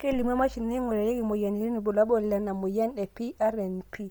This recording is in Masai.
kelimu emashini naingurarieki imoyiaritin irbulabol lena moyian e PRNP